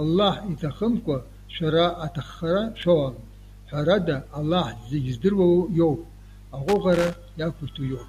Аллаҳ иҭахымкәа шәара аҭаххара шәоуам. Ҳәарада, Аллаҳ зегьы здыруа иоуп, аҟәыӷара иақәиҭу иоуп.